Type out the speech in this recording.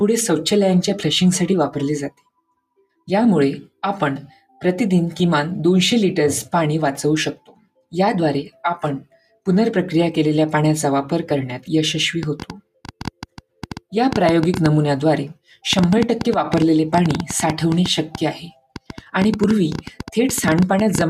पुढे शौचालयांच्या फ्लशिंगसाठी वापरले जाते यामुळे आपण प्रतिदिन किमान दोनशे लिटर्स पाणी वाचवू शकतो याद्वारे आपण पुनर्प्रक्रिया केलेल्या पाण्याचा वापर करण्यात यशस्वी होतो या प्रायोगिक नमुन्याद्वारे शंभर टक्के वापरलेले पाणी साठवणे शक्य आहे आणि पूर्वी थेट सांडपाण्यात जमा